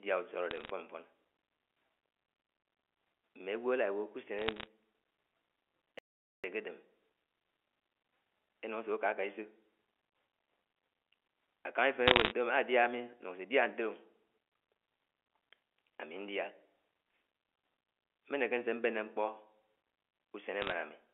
edíá uchóló adé mfón-mfón mm̃e ag̱wo etə̃ éwó kú-usén adé akádém enúng esúk eká-eká isó. Akáng ifén ewó ntoóm adíá mi súk-sé diá ntélé ó amí ndía mmẽ nèkẽ nsé mbéné mkpó usén emáná amí